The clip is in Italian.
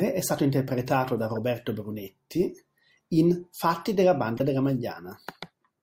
è stato interpretato da Roberto Brunetti in Fatti della banda della Magliana.